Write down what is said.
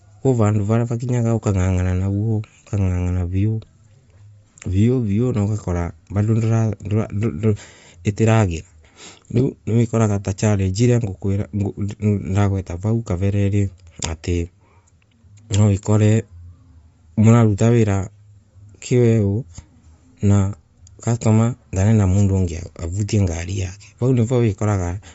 kwi vando wakinyaga ukangangana viu ukongana viu viu naogokora bado ndorandora itirathii riu niwekoraga ta challenge iria ndagweta vau kavereri ati nwawikore mororuta wira kiweu na customer ndarenda mondo ogay ongay avutie ngari vau nivo ukaranga